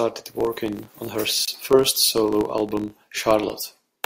started working on her first solo album, "Charlotte".